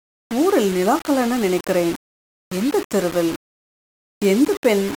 ஊரில் நிலாக்கலன்னு நினைக்கிறேன் எந்த தெருவில் எந்த பெண்